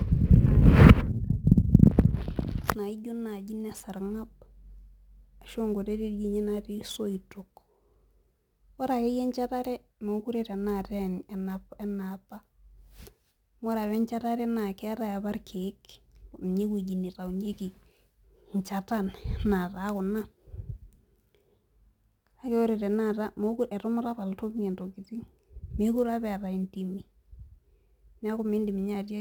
inkajijik naaijo naaji ine sarmang ashuu inkutitik natii isoitok oree akeyiee enchetaree mekuree aaa enapa amuu oree echetaree siapa naa keetae apa irkiek Neeta ewuejii nitayunyiekii enchataa enaa kuna kakee oree tenakataa etumutaa apa ilntomia into intokitin mekuree apa eetae ntimii neeku mindim atakii